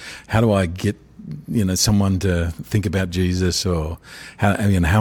how do I get you know someone to think about Jesus or how I mean, how